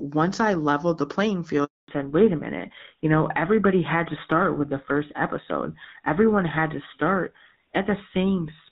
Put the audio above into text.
once I leveled the playing field said, wait a minute, you know, everybody had to start with the first episode, everyone had to start at the same